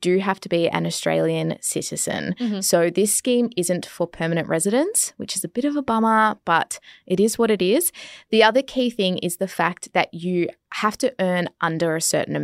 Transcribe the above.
do have to be an Australian citizen. Mm-hmm. So, this scheme isn't for permanent residents, which is a bit of a bummer, but it is what it is. The other key thing is the fact that you have to earn under a certain